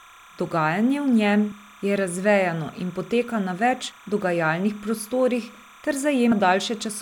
Dogajanje v njem je razvejano in poteka na več dogajalnih prostorih ter zajema daljše